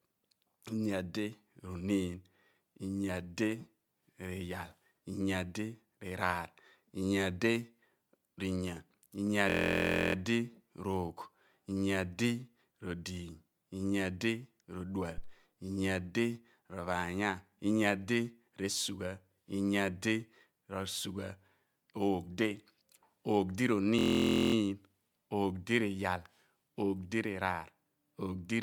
inya di r'onin inya di r'oniin inya di r iyal inya dir'iraar inya di r'inya, inya di r'oogh inya di r'odiing inya di r 'odual inya dirophaanya inya di r'esugha oogh inya dir' odiing inyal di r' odual inya dir'ophaanya inya di r'esugja ' oogh di oogh di r' oniin oogh di r'iyal, oogh di r' irrar, oogh dir